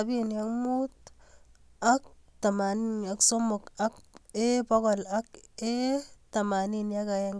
ak A100 ak A81 ak